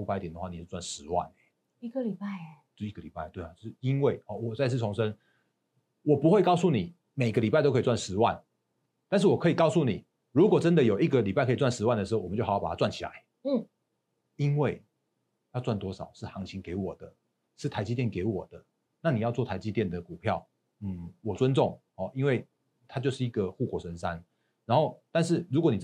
百点的话，你是赚十万一个礼拜哎，就一个礼拜，对啊，是因为哦，我再次重申，我不会告诉你每个礼拜都可以赚十万，但是我可以告诉你，如果真的有一个礼拜可以赚十万的时候，我们就好好把它赚起来，嗯，因为要赚多少是行情给我的，是台积电给我的。那你要做台积电的股票，嗯，我尊重哦，因为它就是一个护国神山。然后，但是如果你真